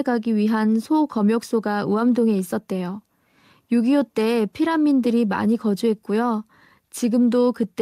가기 위한 소 검역소가 우암동에 있었대요. 6.25 때 피란민들이 많이 거주했고요. 지금도 그때